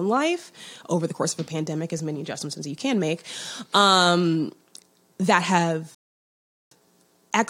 life over the course of a pandemic, as many adjustments as you can make, um, that have